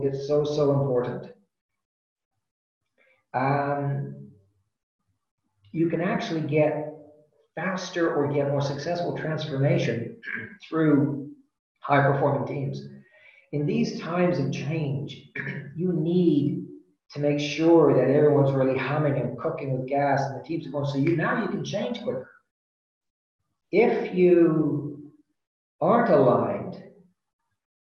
it's so so important um, you can actually get faster or get more successful transformation through high performing teams in these times of change, you need to make sure that everyone's really humming and cooking with gas and the teams are going. So you now you can change quicker. If you aren't aligned,